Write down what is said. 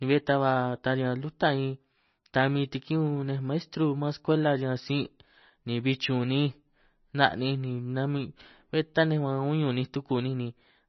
nī bé ta ba ta riñan lûta ta min tiki’ñun nej maestru man skuela riñan sin’ nī bi chūn ninj ‘na’ ninj nī nami’ bé tâ nī uñun ninj tuku ninj nī